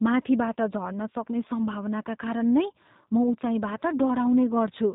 माथिबाट झर्न सक्ने सम्भावनाका कारण नै म उचाईँबाट डराउने गर्छु।